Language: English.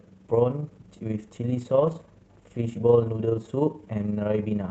prawn with chili sauce fishball noodle soup and ribena